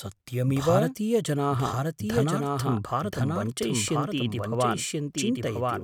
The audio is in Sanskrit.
सत्यमिव? भारतीयजनाः धनार्थं भारतं वञ्चयिष्यन्ति इति भवान्